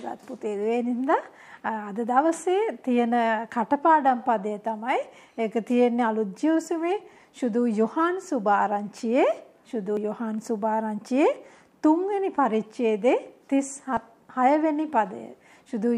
වැදගත් පුතේ. ඒ නිසා අද දවසේ තියෙන කටපාඩම් පදේ තමයි ඒක තියෙන්නේ අලුත් ජීවිතේ සුදු යොහාන් සුභාරංචියේ සුදු යොහාන් සුභාරංචියේ තුන්වෙනි පරිච්ඡේදේ 36 වෙනි පදය. සුදු